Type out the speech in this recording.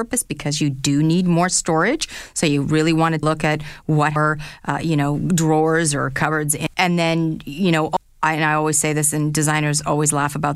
purpose because you do need more storage. So, you really want to look at what more, uh, you know, drawers or cupboards And then, you know, I, and I always say this, and designers always laugh about